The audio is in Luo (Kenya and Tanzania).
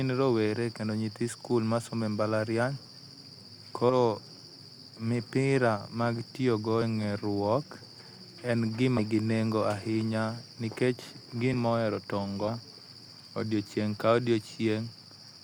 rowere kendo nyithi sikul masomo e mbalariany koro mipira mag tiyo godo eng'eruok en gima nigi nengo ahinya nikech gin joma ohero too ngona, odiechieng' ka odiechieng'